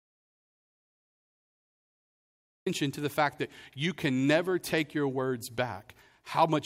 attention to the fact that you can never take your words back, how much